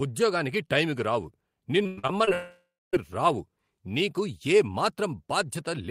ఉద్యోగానికి టైంకి రావు, నిన్ను రమ్మన్న రావు! నీకు ఏమాత్రం బాధ్యత